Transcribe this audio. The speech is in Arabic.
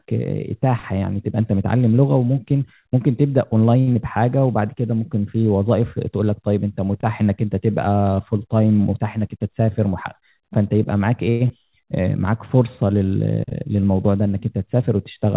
آه، إتاحة يعني تبقى أنت متعلم لغة وممكن ممكن تبدأ أونلاين بحاجة وبعد كده ممكن في وظائف تقول لك طيب أنت متاح إنك أنت تبقى فول تايم متاح إنك أنت تسافر مح- فأنت يبقى معاك إيه آه، معاك فرصة لل- للموضوع ده إنك أنت تسافر وتشتغل